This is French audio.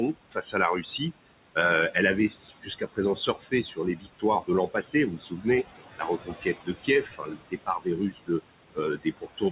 bon face à la Russie. elle avait jusqu'à présent surfé sur les victoires de l'an passé, vous vous souvenez, la reconquête de Kiev, hein, le départ des Russes de, euh, des pourtours de la